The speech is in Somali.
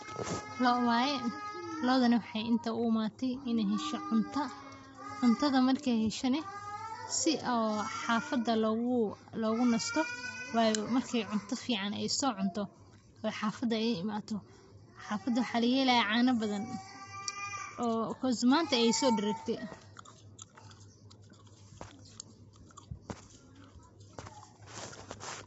Lo'oo waye, lo'odana waxaay inta uimatey inaay hesho cunta, cuntadha markay hesho nah si oo xafada logunasto waayo marka cunto fican ay so cunto oo xafada ay imato, xafada waxaa lagahelayaa cano bathan oo coz manta ayaay so daragte.